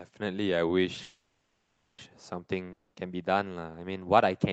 definitely I wish something can be done lah I mean what I can